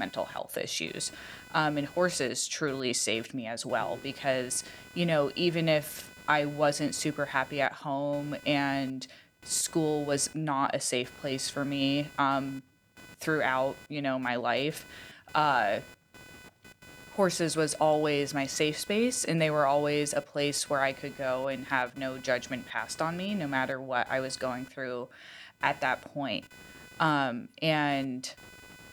mental health issues. Um, and horses truly saved me as well mm-hmm. because, you know, even if I wasn't super happy at home and school was not a safe place for me. Um, throughout, you know, my life. Uh, horses was always my safe space and they were always a place where I could go and have no judgment passed on me no matter what I was going through at that point. Um, and